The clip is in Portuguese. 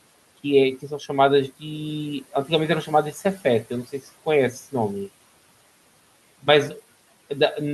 que, é, que são chamadas de. Antigamente eram chamadas de Cefet, eu não sei se tu conhece esse nome, mas da-